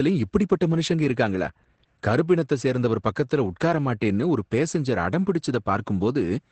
இப்படிப்பட்ட மனுஷங்க இருக்காங்களா? கருப்பினத்த சேர்ந்தவர் பக்கத்துல உட்கார மாட்டேன்னு ஒரு பேசஞ்சர் அடம் பிடிச்சத பார்க்கும்போது